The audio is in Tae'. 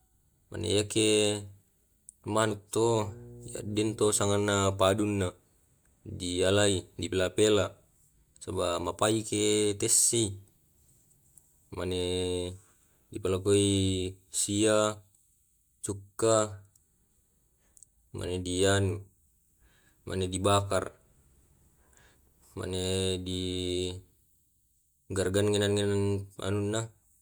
mane yake manuk to ya dento sangana ampaduna. dialai di pela pela nasaba mapaike tessi. mane dipalakoi sia, cuka mane di anu mane di bakar mane di.